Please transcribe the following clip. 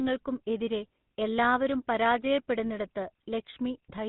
എതിരെ, എല്ലാവരും പരാജയപ്പെടുന്നിടത്ത് ലക്ഷ്മി